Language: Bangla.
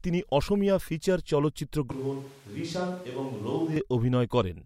তিনি অসমীয়া ফিচার চলচ্চিত্র গ্রহন, রিশাং এবং রউদে অভিনয় করেন।